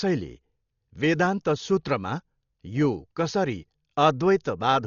त्यसैले, वेदान्त सूत्रमा यो कसरी अद्वैतवाद